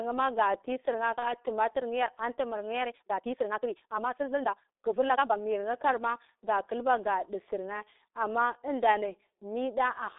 nhah maga ti surnleh ata tuma tur nheh ma antunur nheh ma gati sur nheh ahuri ama sul sulinda vur laka ma mir nheh karma ga kulbo ga du surneh ama undani mida